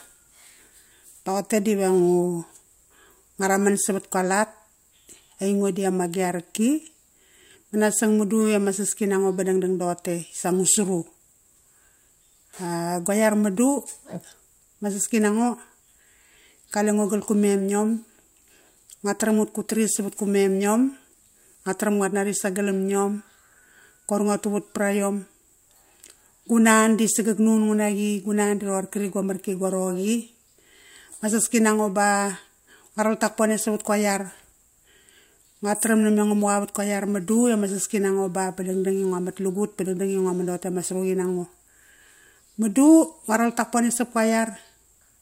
toqote dive ngu, nguaraman savat gua lat. Aingo diama agia raki. Manasang madu I ama saski nango ba dangdang toqote isa ngu sru. gua iar madu, ma saski oango, qalengo gal ku mem iom. Ngua taram ngut qutarir savat gu mem iom, ngua taram nguat nari sagalam iom, kor ngua tuvat para iom. Gu nan di sagak nu’un ngu naqi. Gu nan di roqor kri gua marki gua roqi. Ma saski nango ba. Ngua ral Takpone savat gua iar. Ngua taram ama saski nango ba ba, ba dangdang I toqote ama sruqi nango. Madu ngua ral Takpone savat gua iar